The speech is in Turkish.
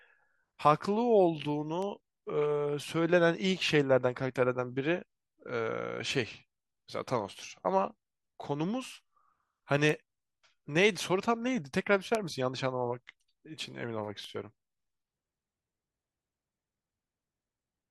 Haklı olduğunu e, söylenen ilk şeylerden karakterlerden biri e, şey mesela Thanos'tur. Ama konumuz hani neydi soru tam neydi? Tekrar düşer misin? Yanlış anlamamak için emin olmak istiyorum.